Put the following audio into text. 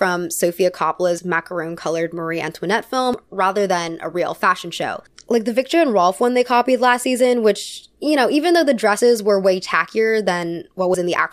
from Sofia Coppola's macaron colored Marie Antoinette film rather than a real fashion show. Like the Viktor and Rolf one they copied last season, which, you know, even though the dresses were way tackier than what was in the actual